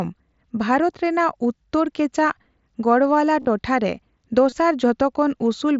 ᱵᱷᱟᱨᱚᱛ ᱨᱮᱱᱟᱜ ᱩᱛᱛᱚᱨᱠᱮᱪᱟᱜ ᱜᱚᱬᱣᱟᱞᱟ ᱴᱚᱴᱷᱟ ᱨᱮ ᱫᱚᱥᱟᱨ ᱡᱚᱛᱚᱠᱷᱚᱱ ᱩᱥᱩᱞ